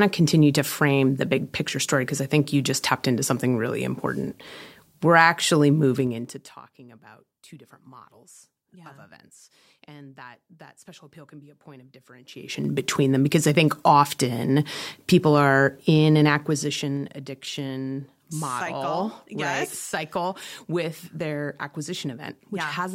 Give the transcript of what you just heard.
to continue to frame the big picture story because I think you just tapped into something really important we're actually moving into talking about two different models yeah. of events and that that special appeal can be a point of differentiation between them because i think often people are in an acquisition addiction model cycle, yes. cycle with their acquisition event which yeah. has